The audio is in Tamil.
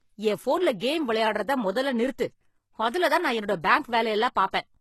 என் ஃபோன்ல கேம் விளையாடுறத மொதல்ல நிறுத்து. அதுல தான் நான் என்னோட பேங்க் வேலை எல்லாம் பாப்பேன்.